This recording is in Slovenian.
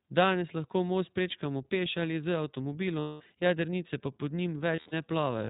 Danes lahko most prečkamo peš ali z avtomobilom, jadrnice pa pod njim več ne plovejo.